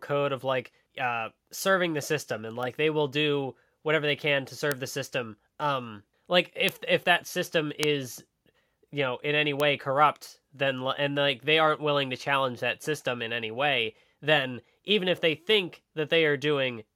code of like uh, serving the system and like they will do whatever they can to serve the system, um, like if if that system is you know in any way corrupt, then and like they aren't willing to challenge that system in any way, then even if they think that they are doing